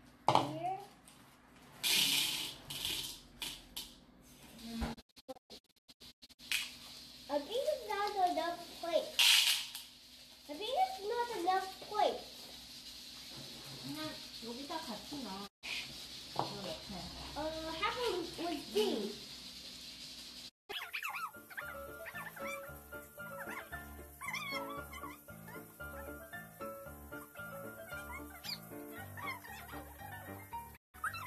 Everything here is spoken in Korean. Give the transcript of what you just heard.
Oh, oh, uh, how was Dean?